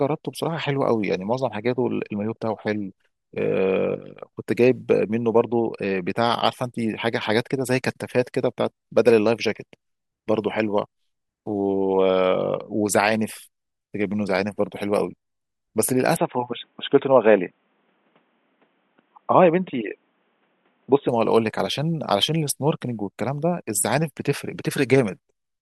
جربته بصراحه حلو قوي يعني معظم حاجاته ال- المايو بتاعه حلو آه، كنت جايب منه برضو آه، بتاع عارفه انت حاجه حاجات كده زي كتافات كده بتاعت بدل اللايف جاكيت برضو حلوه و... آه، وزعانف كنت جايب منه زعانف برضو حلوه قوي بس للاسف هو مش... مشكلته ان هو غالي اه يا بنتي بصي ما اقول لك علشان علشان السنوركلينج والكلام ده الزعانف بتفرق بتفرق جامد